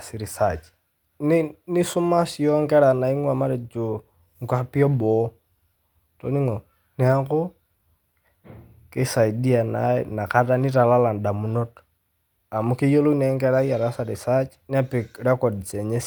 research ,nisuma sii onkera naingwaa matejo inkwapi eboo , toningo , niaku kisaidia naa inakata , nitalala indamunot amu keyiolou naa enkerai ajo etaasa research, nepik records enye